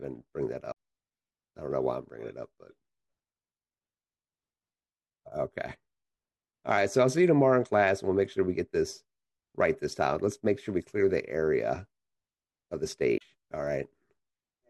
even bring that up. I don't know why I'm bringing it up, but okay. All right. So I'll see you tomorrow in class and we'll make sure we get this right this time. Let's make sure we clear the area of the stage. All right.